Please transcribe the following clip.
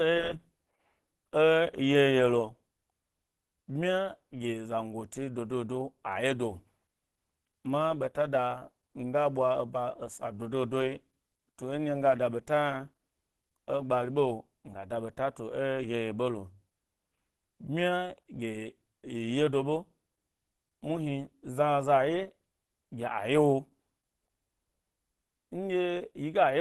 yeyelo ɓmya gi zangoli do do ga yedo ma ɓela da miga ɓwa eba esa dodo doyi tu eɗye nga da ɓeta yna, e gbari ɓe, mi ga da ɓda lu e yeye ɓelo bniya gye yi yedo ‘ɓe, muhni zaza ye dye a yewo, ndye yiga ye